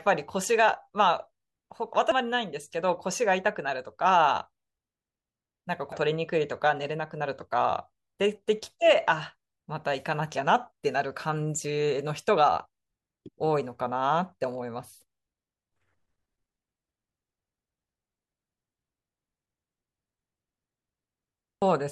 ぱり腰が、まあ、ほ私まりないんですけど、腰が痛くなるとか、なんかこ取れにくいとか寝れなくなるとか出てきて、あ、また行かなきゃなってなる感じの人が多いのかなって思います。そうで